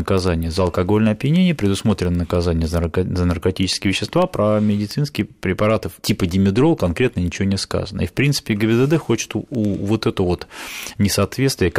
наказание за алкогольное опьянение, предусмотрено наказание за наркотические вещества, про медицинские препараты типа димедрол конкретно ничего не сказано. И, в принципе, ГВДД хочет у, вот это вот несоответствие,